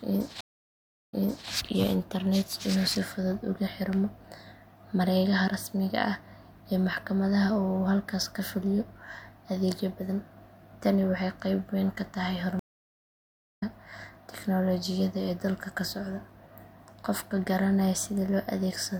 iyo internet inuu si fudud ugu xirmo mareegaha rasmiga ah ee maxkamadaha oo uu halkaas ka fuliyo adeegyo badan. Tani waxay qeyb weyn ka tahay hormarka tiknoolajiyadda ee dalka ka socda. Qofka garanaya sida loo adeegsado